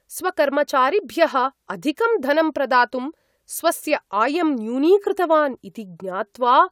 स्वकर्मचारिभ्यः अधिकं धनं प्रदातुं स्वस्य आयं न्यूनीकृतवान् इति ज्ञात्वा